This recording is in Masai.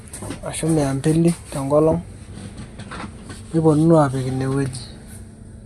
ashu mia te nkolong' nipuonunu aapik ine wueji.